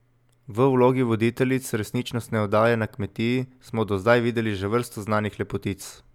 V vlogi voditeljic resničnostne oddaje na kmetiji smo do zdaj videli že vrsto znanih lepotic.